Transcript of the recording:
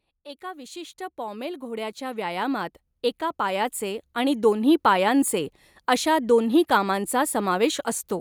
एका विशिष्ट पॉमेल घोड्याच्या व्यायामात एका पायाचे आणि दोन्ही पायांचे अशा दोन्हीं कामांचा समावेश असतो.